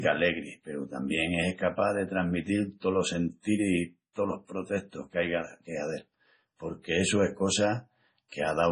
alegri peru tamién es escapás de tramitil tolos sentiris i tolos protestus qu'aiga que hazel. Porque essu es cosa que á dau